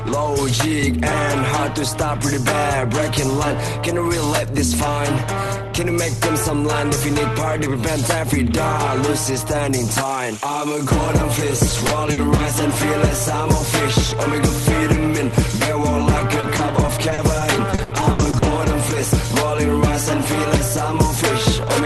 Logic and hard to stop pretty bad Breaking line, can you relate this fine? Can you make them some land if you need party? Repent every dollar, lose standing time. I'm a golden fist, rolling rice and fearless.